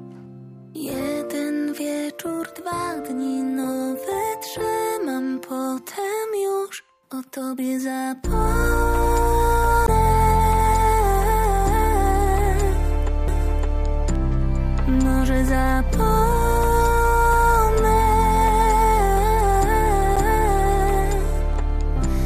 Jeden wieczór, dwa dni nowe Trzymam potem już o tobie zapomnę